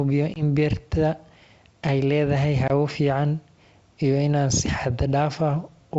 hubiyo in beerta ay leedahay hawo fiican iyo in aanan si xad dhaaf ah u